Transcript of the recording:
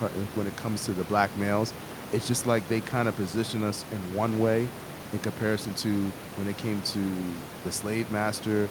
when it comes to the black males, it's just like they kind of position us in one way in comparison to when it came to the slave master